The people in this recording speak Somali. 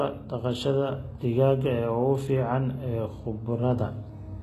dhaqashada digaaga ee ugu fiican ee khubarada.